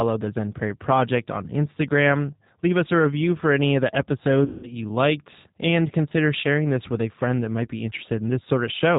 the Zen Perry Project on Instagram. Leave us a review for any of the episodes you liked, and consider sharing this with a friend that might be interested in this sort of show.